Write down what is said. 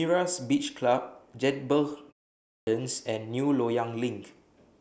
Myra's Beach Club Jedburgh Gardens and New Loyang LINK